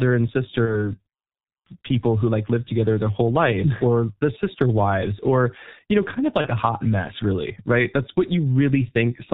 and sister people who like live together their whole life or the sister wives or you know kind of like a hot mess really right that's what you really think